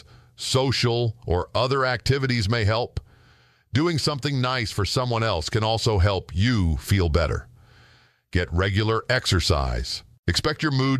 social, or other activities may help. Doing something nice for someone else can also help you feel better. Get regular exercise. Expect your mood